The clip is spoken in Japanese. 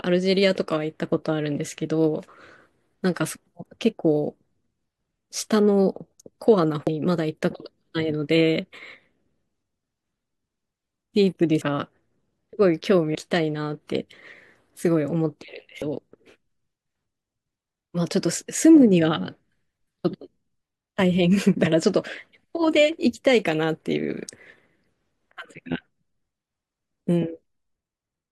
アルジェリアとかは行ったことあるんですけどなんかその結構下のコアなにまだ行ったことないので、ディープでか、すごい興味行きたいなって、すごい思ってるんですど、まあちょっとす住むには大変 だら、ちょっと、ここで行きたいかなっていう感じが。うん。